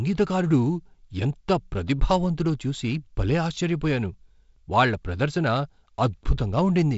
సంగీతకారుడు ఎంత ప్రతిభావంతుడో చూసి భలే ఆశ్చర్యపోయాను. వాళ్ళ ప్రదర్శన అద్భుతంగా ఉండింది.